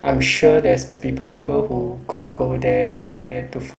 I'm sure there's people who go there to find like delicious food